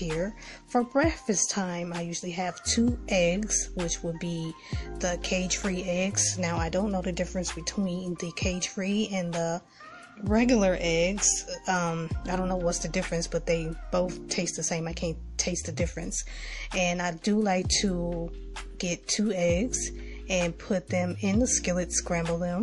here. For breakfast time, I usually have two eggs, which would be the cage free eggs. Now, I don't know the difference between the cage free and the regular eggs. Um, I don't know what's the difference, but they both taste the same. I can't taste the difference. And I do like to get two eggs and put them in the skillet, scramble them,